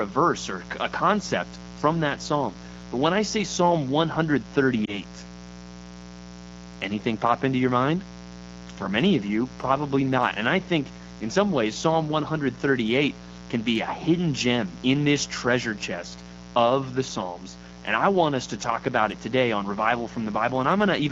a verse or a concept from that psalm. But when I say Psalm 138, anything pop into your mind? For many of you, probably not. And I think in some ways, Psalm 138 can be a hidden gem in this treasure chest of the Psalms. And I want us to talk about it today on Revival from the Bible. And I'm going to even